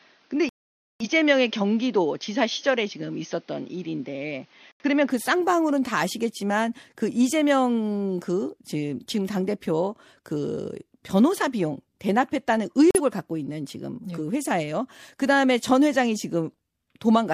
근데 이재명의 경기도 지사 시절에 지금 있었던 일인데 그러면 그 쌍방울은 다 아시겠지만 그 이재명 그 지금 지금 당 대표 그 변호사 비용 대납했다는 의혹을 갖고 있는 지금 그 네. 회사예요. 그 다음에 전 회장이 지금 도망갔어요.